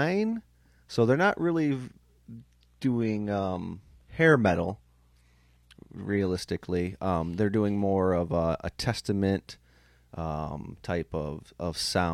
so they're not really doing um, hair metal realistically. Um, they're doing more of a, a testament um, type of, of sound